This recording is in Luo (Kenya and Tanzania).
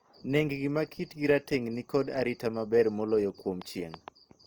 Nengni ma kitgi rateng' ni kod arita maber moloyo kuom chieng'.